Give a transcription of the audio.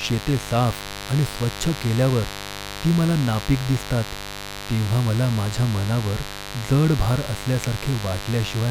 शेते साफ आणि स्वच्छ केल्यावर ती मला नापीक दिसतात तेव्हा मला माझ्या मनावर जड भार असल्यासारखे वाटल्याशिवाय